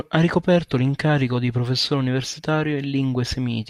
Ha ricoperto l'incarico di professore universitario in Lingue semitiche